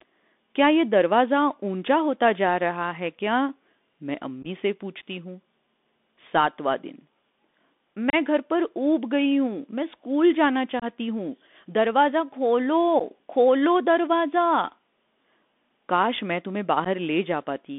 क्या ये दरवाज़ा ऊंचा होता जा रहा है क्या मैं अम्मी से पूछती हूँ सातवां दिन मैं घर पर ऊब गई हूँ मैं स्कूल जाना चाहती हूँ दरवाज़ा खोलो खोलो दरवाज़ा काश मैं तुम्हें बाहर ले जा पाती